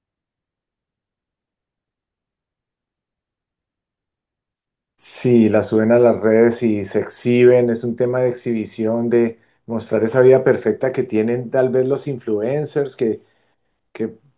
Sí, la suben a las redes y se exhiben, es un tema de exhibición, de mostrar esa vida perfecta que tienen tal vez los influencers, que, que